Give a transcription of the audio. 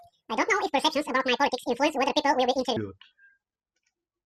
I don't know if perceptions about my politics influence whether people will be interviewed.